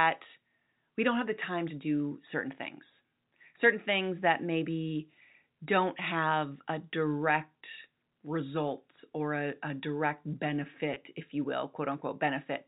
that we don't have the time to do certain things, certain things that maybe don't have a direct result or a, a direct benefit, if you will, quote unquote, benefit